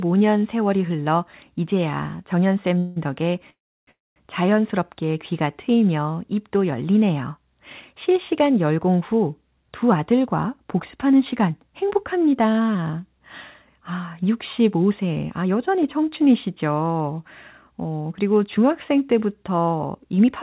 65년 세월이 흘러 이제야 정연쌤 덕에 자연스럽게 귀가 트이며 입도 열리네요. 실시간 열공 후 두 아들과 복습하는 시간 행복합니다. 아, 65세. 아, 여전히 청춘이시죠. 어, 그리고 중학생 때부터 이미